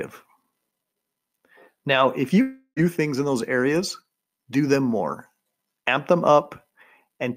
Now, if you do things in those areas, do them more. Amp them up and